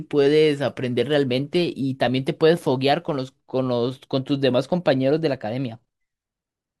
puedes aprender realmente y también te puedes foguear con los, con los, con tus demás compañeros de la academia.